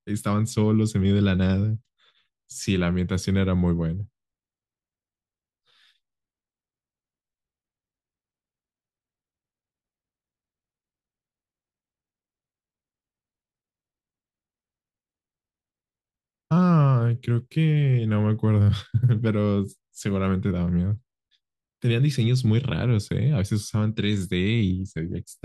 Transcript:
estaban solos en medio de la nada. Sí, la ambientación era muy buena. Ah, creo que no me acuerdo, pero seguramente daba miedo. Tenían diseños muy raros, ¿eh? A veces usaban 3D y se veía